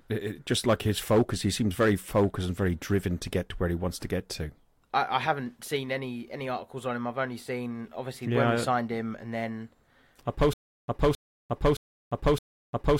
it just like his focus? He seems very focused and very driven to get to where he wants to get to. I, I haven't seen any any articles on him. I've only seen obviously yeah, when we signed him, and then I posted